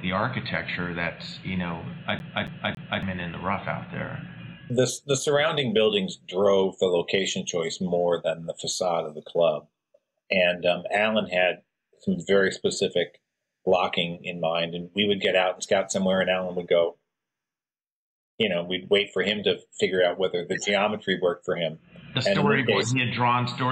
the architecture that's you know a diamond in the rough out there. The, the surrounding buildings drove the location choice more than the facade of the club. And um, Alan had some very specific locking in mind. And we would get out and scout somewhere, and Alan would go, you know, we'd wait for him to figure out whether the geometry worked for him. The storyboard, he had drawn